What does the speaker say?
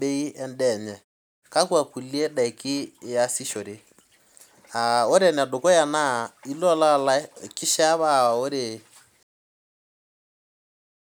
enye kakwa kulie dakin iasishore aa orw enedukuya nakishaa paa ore